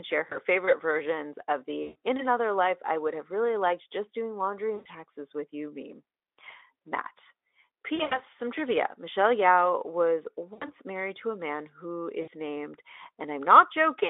share her favorite versions of the in another life i would have really liked just doing laundry taxes with you meme matt ps some trivia michelle yeoh was once married to a man who is named and i'm not joking